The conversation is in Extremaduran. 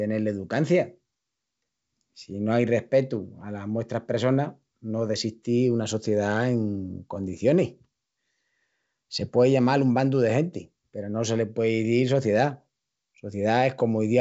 tenel educancia? Si no ai repestu alas muestras pressonas no dessisti una sociedá en condicionis. Se puei llamal un bandu de genti peru no se le puei izil sociedá. Sociedá es, comu izía